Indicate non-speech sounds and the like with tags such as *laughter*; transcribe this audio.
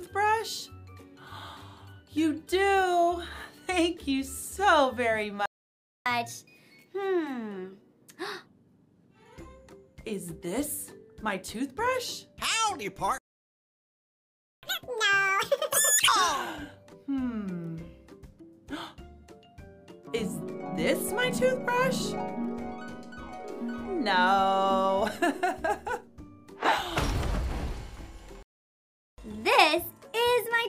toothbrush? *gasps* You do. *laughs* Thank you so very much. Hmm. *gasps* Is this my toothbrush? Howdy, partner. No. *laughs* hmm. Is this my toothbrush? No. *laughs* this is my